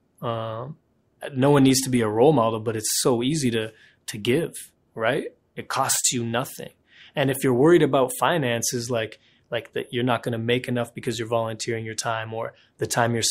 um, no one needs to be a role model but it's so easy to to give right it costs you nothing and if you're worried about finances, like like that you're not going to make enough because you're volunteering your time or the time you're